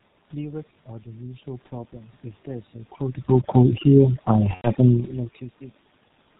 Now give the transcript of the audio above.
Lyrics are the usual problem-if there's a quotable quote here, I haven't noticed it.